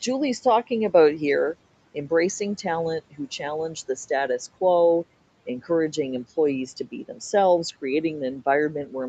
Julie's talking about here embracing talent who challenge the status quo, encouraging employees to be themselves, creating an environment where